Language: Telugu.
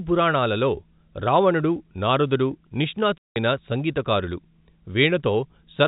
పురాణాలలో రావణుడు, నారదుడు నిష్ణాతులైన సంగీతకారులు, వీణతో